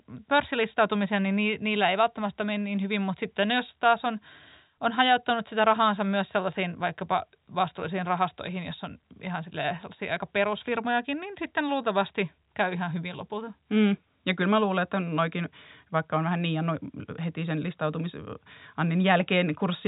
pörssilistautumiseen, niin ni, niillä ei välttämättä mene niin hyvin, mutta sitten jos taas on, on hajauttanut sitä rahansa myös sellaisiin vaikkapa vastuullisiin rahastoihin, jos on ihan sellaisia aika perusfirmojakin, niin sitten luultavasti käy ihan hyvin lopulta. Mm. Ja kyllä mä luulen, että noikin, vaikka on vähän niin ja noin, heti sen listautumisannin jälkeen kurssi,